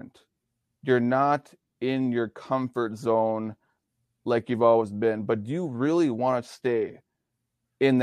You're not in your comfort zone like you've always been, but do you really want to stay in